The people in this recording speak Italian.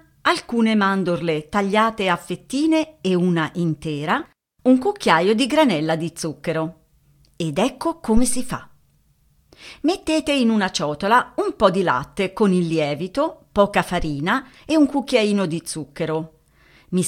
alcune mandorle tagliate a fettine e una intera, un cucchiaio di granella di zucchero. Ed ecco come si fa. Mettete in una ciotola un po' di latte con il lievito, poca farina e un cucchiaino di zucchero.